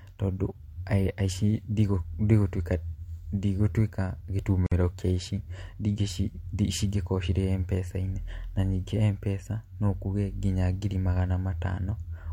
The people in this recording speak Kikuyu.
tondũ aici ndigũtuĩka ndigũtuĩka gĩtumĩro kĩa aici cingĩkorwo ciĩ Mpesa-inĩ. Na ningĩ Mpesa no ĩkue kinya ngiri magana matano